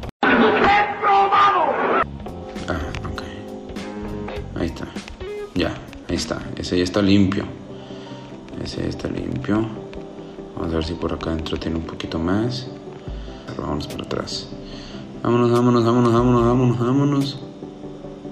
Ah, ok. Ahí está. Ya, ahí está. Ese ya está limpio. Ese ya está limpio. Vamos a ver si por acá adentro tiene un poquito más. Pero vámonos para atrás. Vámonos, vámonos, vámonos, vámonos, vámonos, vámonos.